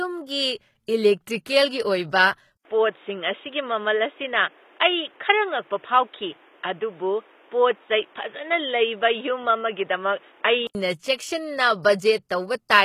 ꯌꯨꯝꯒꯤ ꯏꯂꯦꯛꯇ꯭ꯔꯤꯀꯦꯜꯒꯤ ꯑꯣꯏꯕ ꯄꯣꯠꯁꯤꯡ ꯑꯁꯤꯒꯤ ꯃꯃꯜ ꯑꯁꯤꯅ ꯑꯩ ꯈꯔ ꯉꯛꯄ ꯐꯥꯎꯈꯤ, ꯑꯗꯨꯕꯨ ꯄꯣꯠꯆꯩ ꯐꯖꯅ ꯂꯩꯕ ꯌꯨꯝ ꯑꯃꯒꯤꯗꯃꯛ ꯑꯩꯅ ꯆꯦꯛꯁꯤꯟꯅ ꯕꯖꯦꯠ ꯇꯧꯕ ꯇꯥꯏ